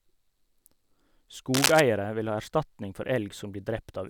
Skogeiere vil ha erstatning for elg som blir drept av